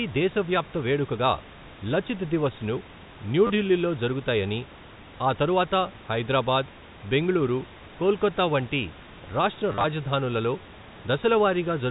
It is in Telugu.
దేశవ్యాప్తవేడుకగా 'లచిత్ దివస్'ను న్యూఢిల్లీలో జరుగుతాయని, ఆ తరువాత హైదరాబాద్, బెంగళూరు, కోల్కతా వంటి రాష్ట్ర రాజధానులలో దశలవారీగా